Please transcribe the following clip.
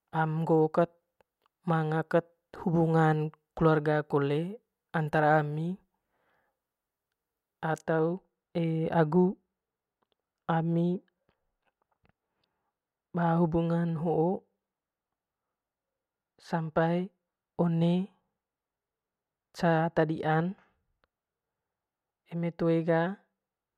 am ngoo kat am ngoo kat manga hubungan keluarga kole antara ami atau agu ami ba hubungan hoo sampai one ca ata dian eme toe ga